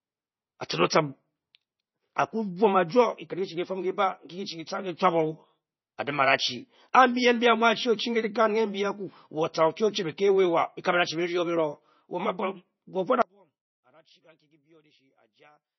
a-cit o-cim a'ku bwom ajuo keket kyi-chi kyifum kyibáá nkyi-kyi-chi kyi-chwap-o a'dim a'da-chi. a' byi eyem nbyi ke dikan ke byi a'ku wo-oshe-oshe byika eiwa-e'wa. byika byi da-chi byi kyi-o birōō. wo bwat.